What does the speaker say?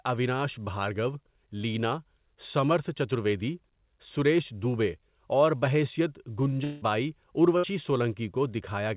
اویناش بھارگو، لینا، سمرتھ چترویدی، سریش دوبے اور بحیثیت گنجن بائی اروشی سولنکی کو دکھایا